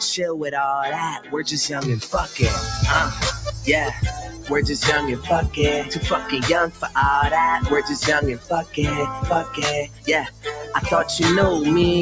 chill with all that. We're just young and fucking. Uh, yeah. We're just young and fucking, too fucking young for all that. We're just young and fucking, fucking, yeah. I thought you knew me